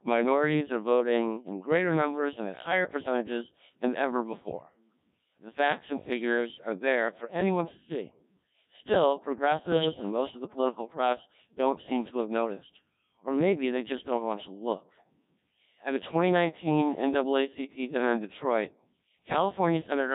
Minorities are voting in greater numbers and at higher percentages than ever before. The facts and figures are there for anyone to see. Still, progressives and most of the political press don't seem to have noticed. Or maybe they just don't want to look. At a 2019 NAACP dinner in Detroit, California Senator